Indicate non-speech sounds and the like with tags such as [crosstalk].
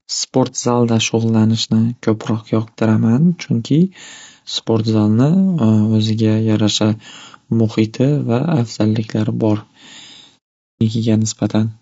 Sport zalda shug'illanishni ko'proq yoqtiraman chunki sport zalni [hesitation] o'ziga yarasha muhiti va afzalliklari bor uynikiga nisbatan.